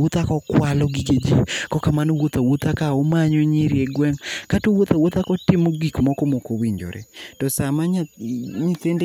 awuotha kokwanyo gige jii kata owuotho awuotha komanyo nyiri je gweng kata owuotho awuoth akotimo gik moko maok owinjore. To sama nyithindo